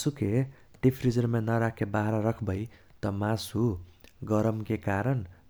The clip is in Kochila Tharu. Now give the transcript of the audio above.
मासुके दीप फ्रीज़रमे न राखके बाहरा रखबै त मासु गरमके कारण